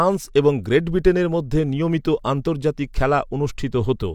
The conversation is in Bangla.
ফ্রান্স এবং গ্রেট ব্রিটেনের মধ্যে নিয়মিত আন্তর্জাতিক খেলা অনুষ্ঠিত হত।